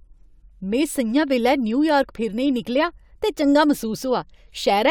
में स'ञां बैल्लै न्यूयार्क फिरने ई निकलेआ ते चंगा मसूस होआ। शैह्रै